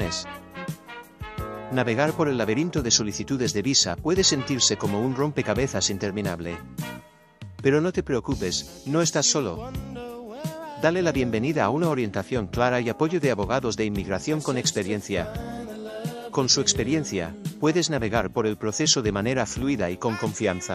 Navegar por el laberinto de solicitudes de visa puede sentirse como un rompecabezas interminable. Pero no te preocupes, no estás solo. Dale la bienvenida a una orientación clara y apoyo de abogados de inmigración con experiencia. Con su experiencia, puedes navegar por el proceso de manera fluida y con confianza.